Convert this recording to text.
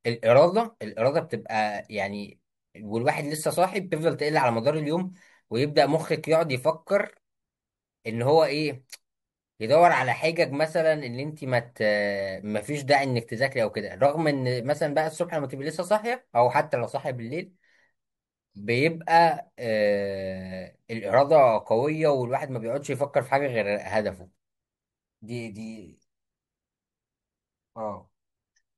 الإرادة الإرادة بتبقى يعني والواحد لسه صاحي بتفضل تقل على مدار اليوم ويبدأ مخك يقعد يفكر إن هو إيه يدور على حجج مثلا ان انت ما مت... ما فيش داعي انك تذاكري او كده رغم ان مثلا بقى الصبح لما تبقي لسه صاحيه او حتى لو صاحيه بالليل بيبقى آه الإرادة قوية والواحد ما بيقعدش يفكر في حاجة غير هدفه دي دي اه